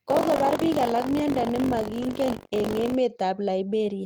Kokobar biik alak myondo ne mangingen eng' emet ab liberia